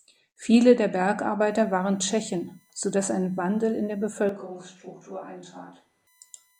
Viele der Bergarbeiter waren Tschechen, sodass ein Wandel in der Bevölkerungsstruktur eintrat.